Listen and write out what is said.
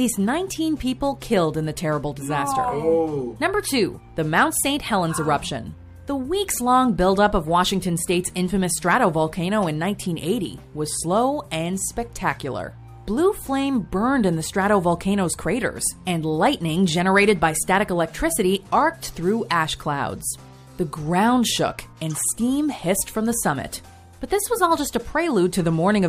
least 19 people killed in the terrible disaster. No. Number 2. The Mount St. Helens eruption. The weeks long buildup of Washington state's infamous stratovolcano in 1980 was slow and spectacular. Blue flame burned in the stratovolcano's craters, and lightning generated by static electricity arced through ash clouds. The ground shook, and steam hissed from the summit, but this was all just a prelude to the morning